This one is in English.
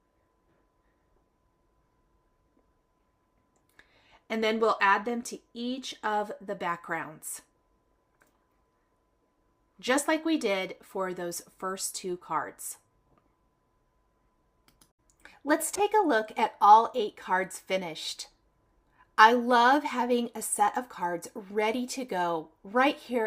and then we'll add them to each of the backgrounds. Just like we did for those first two cards. Let's take a look at all eight cards finished. I love having a set of cards ready to go right here